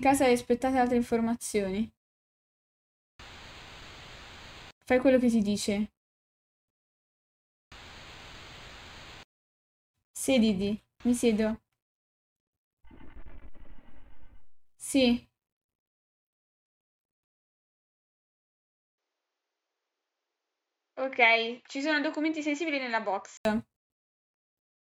casa e aspettate altre informazioni. Fai quello che ti dice. Sediti, mi siedo. Sì. Ok, ci sono documenti sensibili nella box.